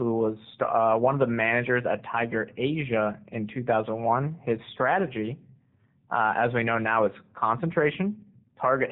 who was uh, one of the managers at Tiger Asia in 2001. His strategy, uh, as we know now, is concentration, target